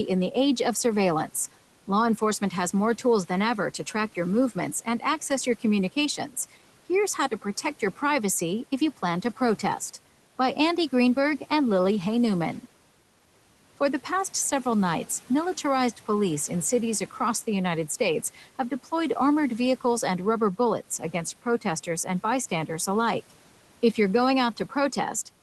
in the age of surveillance. Law enforcement has more tools than ever to track your movements and access your communications. Here's how to protect your privacy if you plan to protest by Andy Greenberg and Lily Hay Newman. For the past several nights, militarized police in cities across the United States have deployed armored vehicles and rubber bullets against protesters and bystanders alike. If you're going out to protest,